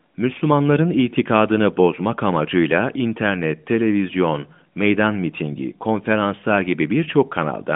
Müslümanların itikadını bozmak amacıyla internet, televizyon, meydan mitingi, konferanslar gibi birçok kanaldan